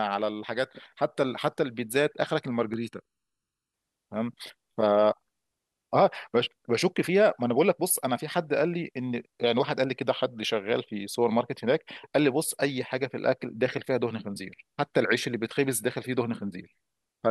على الحاجات حتى ال- حتى البيتزات اخرك المارجريتا تمام ف اه بش- بشك فيها ما انا بقول لك بص انا في حد قال لي ان يعني واحد قال لي كده حد شغال في سوبر ماركت هناك قال لي بص اي حاجه في الاكل داخل فيها دهن خنزير حتى العيش اللي بيتخبز داخل فيه دهن خنزير